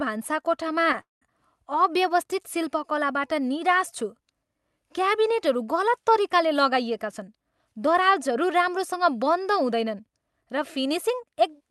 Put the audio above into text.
भान्साकोठामा अव्यवस्थित शिल्पकलाबाट निराश छु। क्याबिनेटहरू गलत तरिकाले लगाइएका छन्, दराजहरू राम्रोसँग बन्द हुँदैनन्, र फिनिसिङ